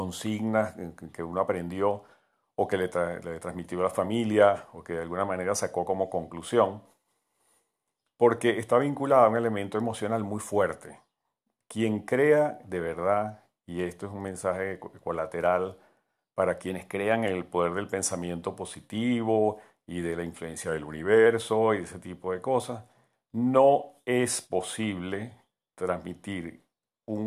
consignas que uno aprendió o que le, transmitió a la familia, o que de alguna manera sacó como conclusión, porque está vinculada a un elemento emocional muy fuerte. Quien crea de verdad, y esto es un mensaje colateral para quienes crean en el poder del pensamiento positivo y de la influencia del universo y ese tipo de cosas, no es posible transmitir un